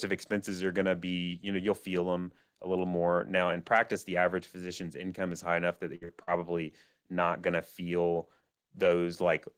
of expenses are going to be you know you'll feel them a little more now in practice the average physician's income is high enough that you're probably not going to feel those like